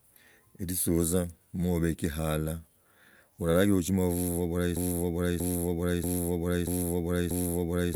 elisutza mo obeki halala. Oralachila busuma bubwa bulahi